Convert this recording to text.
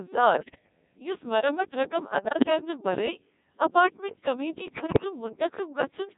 بیزار یس مرمت رقم ادا کرنہٕ ورٲے اپارٹمنٹ کمیٹی خٲطرٕ منتخب گژھن